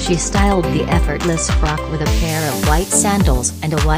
She styled the effortless frock with a pair of white sandals and a white